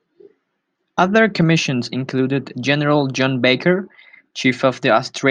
Other commissions included General John Baker, Chief of the